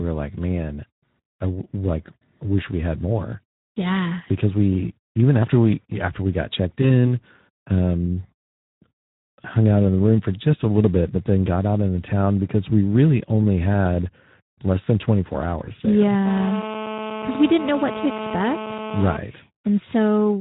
were like, man, I w- like wish we had more. Yeah. Because we even after we after we got checked in, um, hung out in the room for just a little bit, but then got out in the town because we really only had less than 24 hours there. Yeah. Because we didn't know what to expect. Right. And so